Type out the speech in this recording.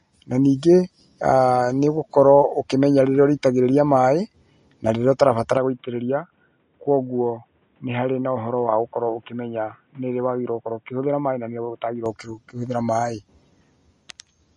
Na ningĩ, nĩ gũkorũo ũkĩmenya rĩrĩa ,ũrĩitagĩrĩria maĩ, na rĩrĩa ũtarabatara gũitĩrĩria, kwoguo nĩ harĩ na ũhoro wa gũkorũo ũkĩmenya nĩ rĩ wagĩrĩirũo gũkorũo ũkĩhũthĩra maĩ na nĩ rĩ ũtagĩrĩrũo gũkorũo ũkĩhũthĩra maĩ.